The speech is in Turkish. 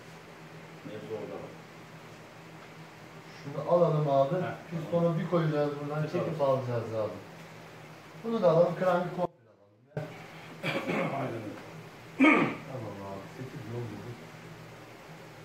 Mevzu orada var. Şunu alalım abi. Heh, Pistonu bir koyacağız buradan evet, çekip abi. alacağız abi. Bunu da alalım. Krank ya. Aynen öyle. tamam abi. 8 yol bulduk.